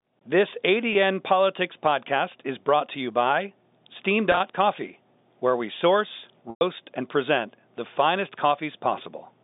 This ADN Politics podcast is brought to you by SteamDot Coffee, where we source, roast, and present the finest coffees possible.